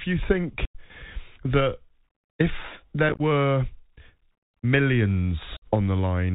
you think that if there were millions on the line,